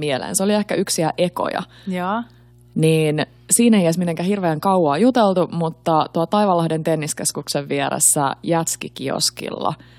mieleen. Se oli ehkä yksiä ekoja. Joo. Niin – siinä ei edes mitenkään hirveän kauaa juteltu, mutta tuo Taivalahden tenniskeskuksen vieressä Jätskikioskilla –